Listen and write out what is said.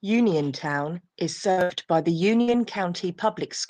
Uniontown is served by the Union County Public